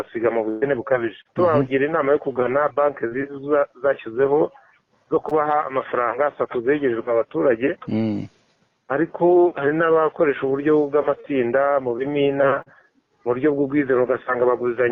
bikabasiga mu bukene bukabije tubagira inama yo kugana banki ziza zashyizeho zo kubaha amafaranga sako zegerejwe abaturage hmm. ariko hari n'abakoresha uburyo bw'amatsinda mu bimina mu buryo bw'ubwizerwe ugasanga baguzanya